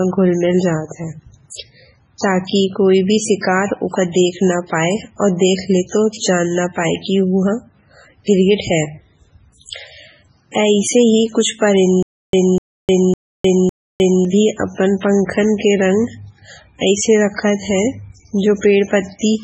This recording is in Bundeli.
घुल मिल जात है। ताकि कोई भी शिकार उका देख ना पाए और देख ले तो जान ना पाए कि ऊह गिरगिट है। ऐसे ही कुछ परिंदा भी अपन पंखा के रंग ऐसे रखते है। जो पेड़ पत्ती